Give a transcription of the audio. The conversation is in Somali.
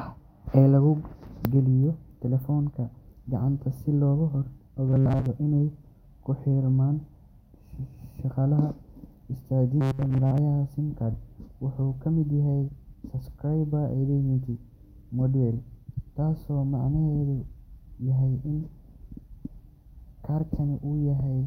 ah ee lagu geliyo taleefannada gacanta si loogu oggolaado inay ku xirmaan shabakadaha isgaarsiinta. Magaca SIM wuxuu ka yimid Subscriber Identity Module, taasoo macnaheedu yahay in kaarkani uu kaydiyaa